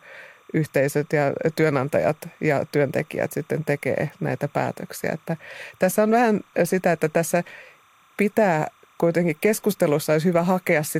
yhteisöt ja työnantajat ja työntekijät sitten tekee näitä päätöksiä. Että tässä on vähän sitä, että tässä pitää kuitenkin keskustelussa olisi hyvä hakea